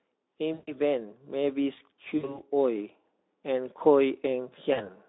Amy Van Mavis Khoo Oei and Koh Eng Kian